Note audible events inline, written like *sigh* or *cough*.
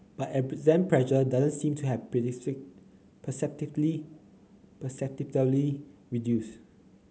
but exam pressure doesn't seem to have *unintelligible* perceptibly *unintelligible* reduced